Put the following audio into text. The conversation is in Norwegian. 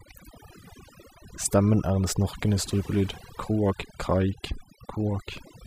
Stemmen er en snorkende strupelyd, kroak-kraik- kroak.